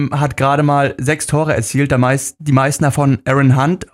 hat gerade mal sechs Tore erzielt, der meist, die meisten davon Aaron Hunt,